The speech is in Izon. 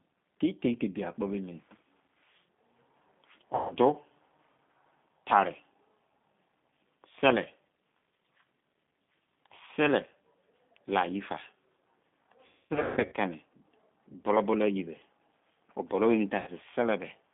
tieyi ki ebia kpo bulou be tieyi tieyi ki ebiakpo be emi yan ondu tare sili sili layi fa sili ki kini bulou bulou eyi be o bulou emi tain se sili be